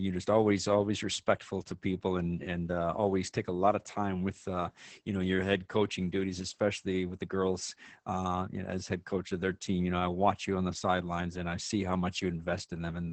you're just always always respectful to people, and and uh, always take a lot of time with uh, you know your head coaching duties, especially with the girls uh, you know, as head coach of their team. You know, I watch you on the sidelines and I see how much you invest in them, and